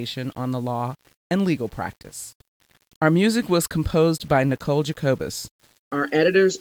on the law and legal practice. Our music was composed by Nicole Jacobus. Our editors